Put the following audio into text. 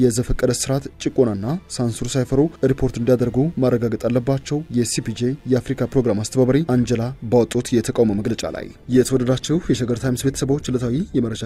የዘፈቀደ ስርዓት ጭቆናና ሳንሱር ሳይፈሩ ሪፖርት እንዲያደርጉ ማረጋገጥ አለባቸው። የሲፒጄ የአፍሪካ ፕሮግራም አስተባባሪ አንጀላ ባወጡት የተቃውሞ መግለጫ ላይ የተወደዳችሁ የሸገር ታይምስ ቤተሰቦች ዕለታዊ የመረጃ